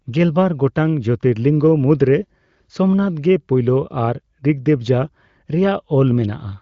ᱜᱮᱞᱵᱟᱨ ᱜᱚᱴᱟᱝ ᱡᱳᱛᱤᱨᱞᱤᱝᱜᱚ ᱢᱩᱫᱽᱨᱮ ᱥᱚᱢᱱᱟᱛ ᱜᱮ ᱯᱳᱭᱞᱳ ᱟᱨ ᱨᱤᱠᱫᱮᱵᱡᱟ ᱨᱮᱭᱟᱜ ᱚᱞ ᱢᱮᱱᱟᱜᱼᱟ ᱾